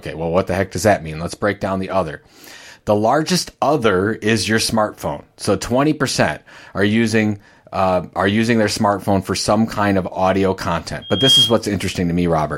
Okay, well, what the heck does that mean? Let's break down the other. The largest other is your smartphone. So 20% are using uh, are using their smartphone for some kind of audio content. But this is what's interesting to me, Robert.